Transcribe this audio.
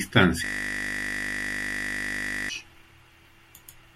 distancia